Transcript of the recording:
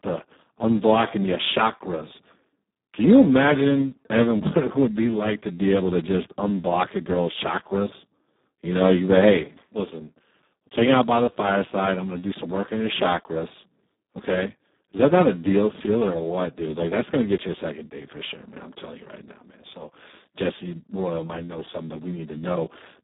unblocking your chakras. Can you imagine, Evan, what it would be like to be able to just unblock a girl's chakras? You know, you be, hey, listen, let's hang out by the fireside. I'm going to do some work on your chakras. Okay is that not a deal sealer or what, dude? Like that's gonna get you a second date for sure, man. I'm telling you right now, man. So Jesse Royal might know something that we need to know.